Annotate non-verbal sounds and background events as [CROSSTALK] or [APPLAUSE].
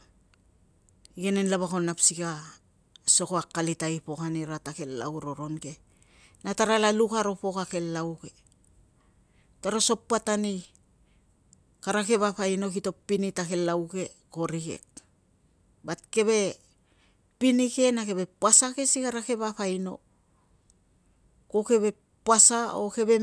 lava ko nap si ka soko akalitai pok anira ta keve lau roron ke. Na tara luk aro pok a ke lau ke toro sekpat ani kara ke vap aino kito pini ta ke lau ke ko rikek [HESITATION] keve pini ke na keve pasa ke si kara ke vap aino ko keve pasa o keve